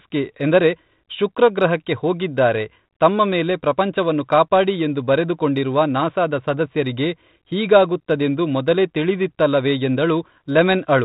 ಎಂದರೆ ಶುಕ್ರಗ್ರಹಕ್ಕೆ ಹೋಗಿದ್ದಾರೆ ತಮ್ಮ ಮೇಲೆ ಪ್ರಪಂಚವನ್ನು ಕಾಪಾಡಿ ಎಂದು ಬರೆದು ಕೊಂಡಿರುವ ನಾಸಾದ ಸದಸ್ಯರಿಗೆ ಹೀಗಾಗುತ್ತದೆಂದು ಮೊದಲೇ ತಿಳಿದಿತ್ತಲ್ಲವೇ ಎಂದಳು ಲೆಮನ್‌ಅಳು